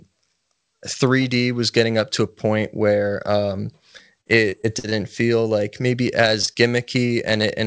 3D was getting up to a point where um, it it didn't feel like maybe as gimmicky, and it and